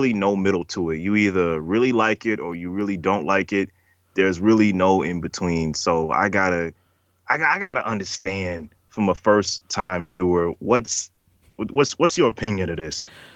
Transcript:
really no middle to it. You either really like it or you really don't like it. There's really no in between. So I gotta, I, I gotta understand from a first time viewer what's what's what's your opinion of this.